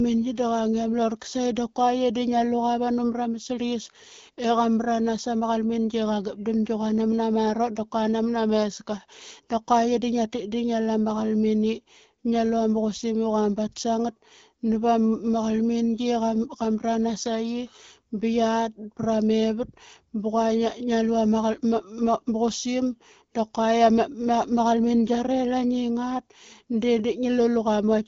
qalmingi da qang i ama lorlka sa qi da kua ye de ngia luqa vanu mra ma srliyas i qamranas sama qalmingi qa gapdamgi qua namna marot dap kua namna meska. Da kua qie de ngiatit de ngia lu ama qusim i batsangat nava ma qalmingi i qamranas qamranas sa qi ba qiat pra mevat. Ba qua ngia lu ama qusim da kua ama ama qalmingia relaing i ngat de di ngi lu luqa ma